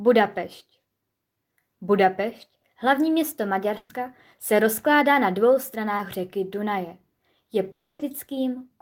Budapešť. Budapešť, hlavní město Maďarska, se rozkládá na dvou stranách řeky Dunaje. Je politickým,